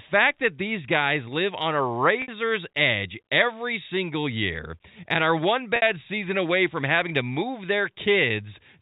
fact that these guys live on a razor's edge every single year and are one bad season away from having to move their kids